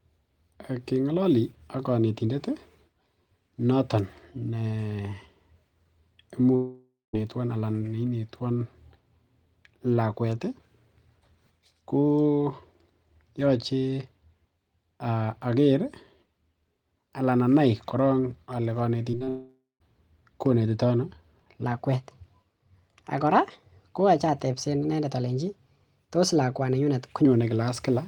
Kengololi ak konetindet noton ne imuch konetwon alan neinetwon lakwet ko yochei ager alan anai korok ale konetindoniton konetitoi ano lakwet akora koyochei atepsen inendet alenjin tos lakwani nyunet konyone kilas kila